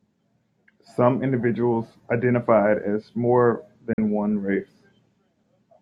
Some individuals identified as more than one race.